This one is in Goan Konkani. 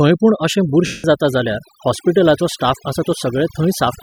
थंय पूण अशें बुरशें जाता जाल्यार, हॉस्पिटलाचो स्टाफ आसा तो सगळें थंय साफ